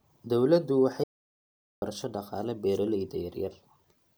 Dawladdu waxay waxbarasho dhaqaale beeralayda yaryar.